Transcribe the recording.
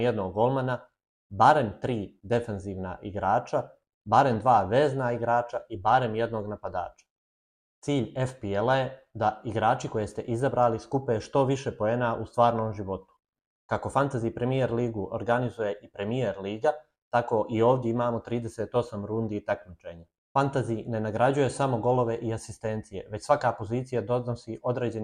jednog golmana, barem tri defenzivna igrača, barem dva vezna igrača i barem jednog napadača. Cilj FPL-a je da igrači koje ste izabrali skupe što više poena u stvarnom životu. Kako Fantasy Premier Ligu organizuje i Premier Liga, tako i ovdje imamo 38 rundi takmičenja. Fantasy ne nagrađuje samo golove i asistencije, već svaka pozicija donosi određeni